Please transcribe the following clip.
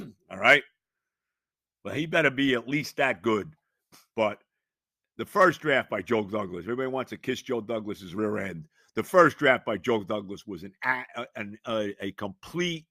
All right. But he better be at least that good but the first draft by Joe Douglas, everybody wants to kiss Joe Douglas's rear end. The first draft by Joe Douglas was an, a, a complete